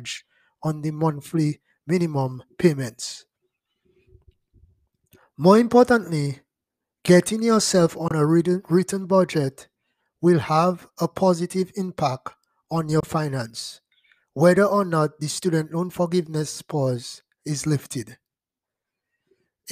on the monthly minimum payments. More importantly, getting yourself on a written budget will have a positive impact on your finance, whether or not the student loan forgiveness pause is lifted.